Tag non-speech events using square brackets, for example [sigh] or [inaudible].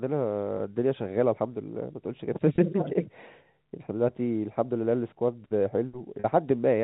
عندنا الدنيا شغاله الحمد لله ما تقولش كده [laughs] احنا دلوقتي الحمد لله السكواد حلو الى حد ما